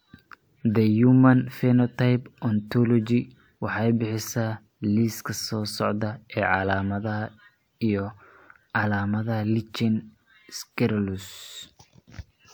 The Human Phenotype Ontology waxay bixisaa liiska soo socda ee calaamadaha iyo calaamadaha Lichen sclerosus.